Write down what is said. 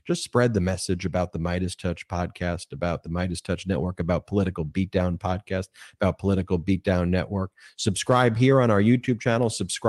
just spread the message about the MeidasTouch podcast, about the MeidasTouch Network, about Political Beatdown podcast, about Political Beatdown Network. Subscribe here on our YouTube channel, subscribe